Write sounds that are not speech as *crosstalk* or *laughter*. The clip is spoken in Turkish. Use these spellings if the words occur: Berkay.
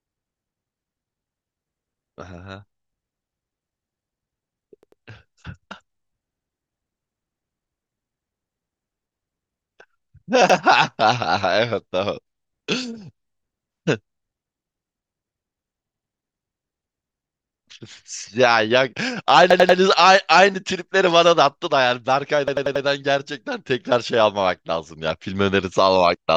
Aha. *laughs* Evet tamam. *laughs* Ya, ya aynı, aynı aynı tripleri bana da attı da yani Berkay'dan gerçekten tekrar şey almamak lazım ya. Film önerisi almamak